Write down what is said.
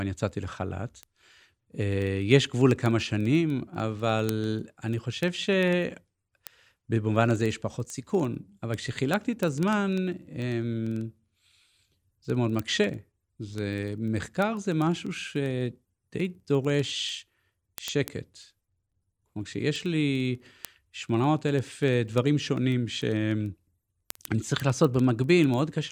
יצאתי לחל"ת. אה, יש גבול לכמה שנים, אבל אני חושב שבמובן הזה יש פחות סיכון. אבל כשחילקתי את הזמן, אמ, זה מאוד מקשה. זה, מחקר זה משהו שדי דורש שקט. כלומר, כשיש לי 800 אלף אה, דברים שונים שאני צריך לעשות במקביל, מאוד קשה